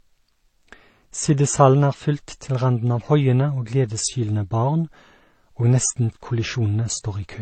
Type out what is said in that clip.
Siddishallen er fylt til randen av hoiende og gledeshylende barn, og nestenkollisjonene står i